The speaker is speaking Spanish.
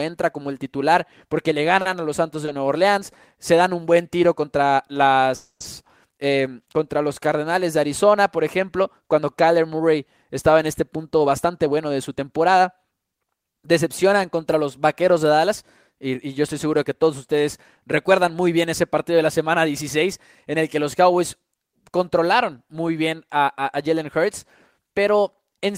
entra como el titular, porque le ganan a los Santos de Nueva Orleans, se dan un buen tiro contra las, eh, contra los Cardenales de Arizona, por ejemplo, cuando Kyler Murray estaba en este punto bastante bueno de su temporada. Decepcionan contra los Vaqueros de Dallas. Y, yo estoy seguro que todos ustedes recuerdan muy bien ese partido de la semana 16 en el que los Cowboys controlaron muy bien a, Jalen Hurts, pero en